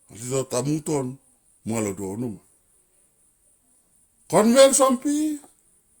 tito ta mung ton monga lo dono ma. Kon mer son pi